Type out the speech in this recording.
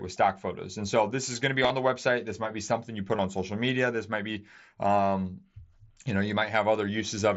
with stock photos. And so this is going to be on the website. This might be something you put on social media. This might be, um, you know, you might have other uses of